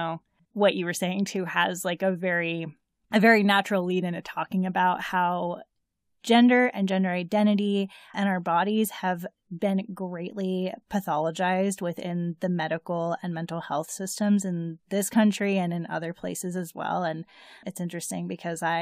know, what you were saying too has like a very, a very natural lead into talking about how gender and gender identity and our bodies have been greatly pathologized within the medical and mental health systems in this country and in other places as well. And it's interesting because